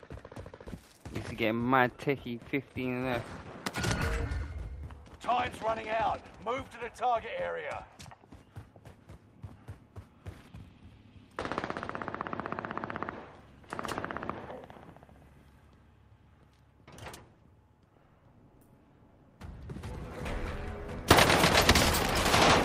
Used to get mad techie 15 left. Time's running out. Move to the target area.